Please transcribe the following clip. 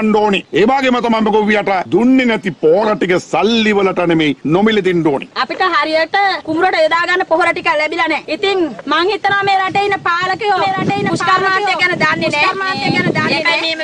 වණ්ඩෝනි ඒවාගේ මතමම ගොවියට දුන්නේ නැති පෝරටික සල්ලිවලට නෙමෙයි නොමිලදින් ඕනි අපිට හරියට කුමරට යදාගන්න පොහොර ටික ලැබිලා නැහැ ඉතින් මං හිතනවා මේ රටේ ඉන්න පාලකයෝ පුෂ්කර්මාන්තය ගැන දන්නේ නැහැ ඒකයි මෙහෙම